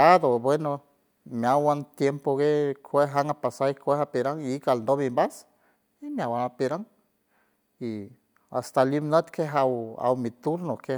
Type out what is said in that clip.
bueno meawan tiempo guej kuej jan apasaj ik kuej a piran ik aldom imbas y meawan piran y hasta limnüt kej jaw aw mi turno kej